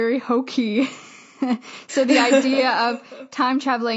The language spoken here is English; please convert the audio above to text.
very hokey. so the idea of time traveling,